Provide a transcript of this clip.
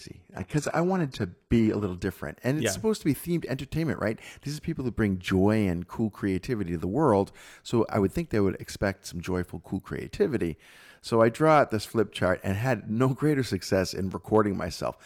because uh, I wanted to be a little different. And it's yeah. supposed to be themed entertainment, right? These are people who bring joy and cool creativity to the world. So I would think they would expect some joyful, cool creativity. So I draw out this flip chart and had no greater success in recording myself.